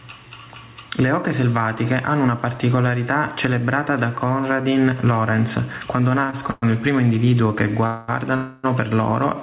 Le oche selvatiche hanno una particolarità celebrata da Konradin Lorenz, quando nascono il primo individuo che guardano per loro